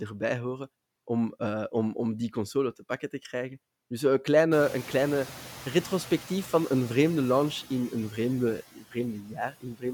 erbij horen, om, eh, om, om die console te pakken te krijgen? Dus een kleine, een kleine retrospectief van een vreemde launch in een vreemde, vreemde jaar, in vreemde